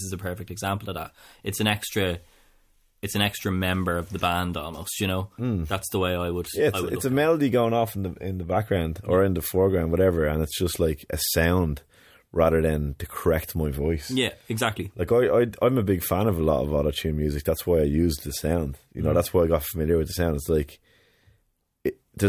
is a perfect example of that. It's an extra it's an extra member of the band almost, you know. Mm. That's the way I would. Yeah, it's, would it's a melody going off in the in the background or in the foreground, whatever, and it's just like a sound rather than to correct my voice. Yeah, exactly. Like I, I am a big fan of a lot of auto tune music. That's why I use the sound. You know, mm. that's why I got familiar with the sound. It's like there's